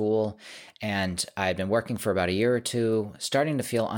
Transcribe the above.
school and I had been working for about a year or two, starting to feel